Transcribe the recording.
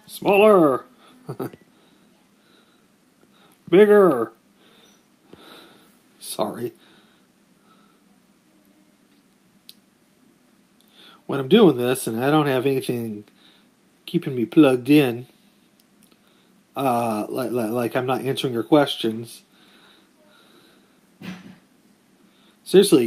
Smaller! Bigger! Sorry. When I'm doing this and I don't have anything keeping me plugged in, uh, like, like, like I'm not answering your questions. Seriously,